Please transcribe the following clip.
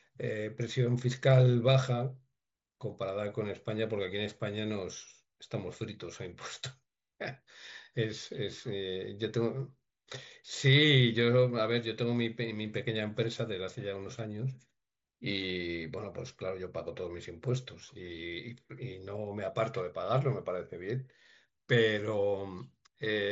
eh, presión fiscal baja comparada con España, porque aquí en España nos estamos fritos a impuestos. Es, es, eh, yo tengo, sí, yo, a ver, yo tengo mi, pe- mi pequeña empresa desde hace ya unos años y bueno, pues claro, yo pago todos mis impuestos y, y y no me aparto de pagarlo, me parece bien. Pero eh,